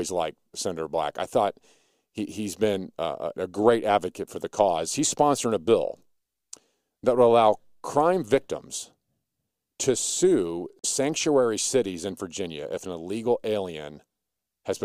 liked Senator Black. I thought he, he's been uh, a, a great advocate for the cause. He's sponsoring a bill that would allow crime victims to sue sanctuary cities in Virginia if an illegal alien has